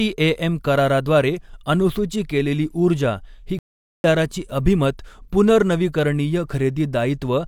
GTAM कराराद्वारे अनुसूची केलेली ऊर्जा ही खरेदीदाराची अभिमत पुनर्नवीकरणीय खरेदी दायित्व